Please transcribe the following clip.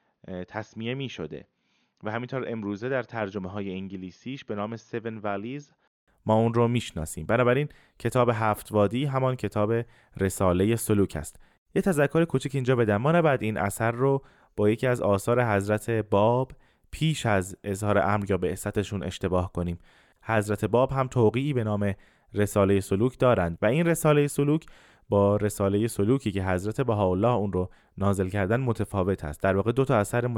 تصمیه می شده و همینطور امروزه در ترجمه های انگلیسیش به نام Seven Valleys ما اون رو میشناسیم بنابراین کتاب هفت وادی همان کتاب رساله سلوک است یه تذکر کوچک اینجا بدم ما نباید این اثر رو با یکی از آثار حضرت باب پیش از اظهار امر یا به استشون اشتباه کنیم حضرت باب هم توقیعی به نام رساله سلوک دارند و این رساله سلوک با رساله سلوکی که حضرت بهاءالله اون رو نازل کردن متفاوت است در واقع دو تا اثر